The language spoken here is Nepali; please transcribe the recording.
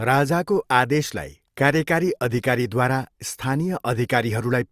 राजाको आदेशलाई कार्यकारी अधिकारीद्वारा स्थानीय अधिकारीहरूलाई